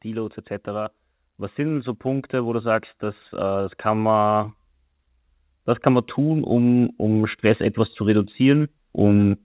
Deloads etc. Was sind so Punkte, wo du sagst, dass, äh, das, kann man, das kann man tun, um, um Stress etwas zu reduzieren, um,